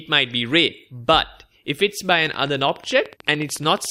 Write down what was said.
might be rape. But if it's by an other object and it's not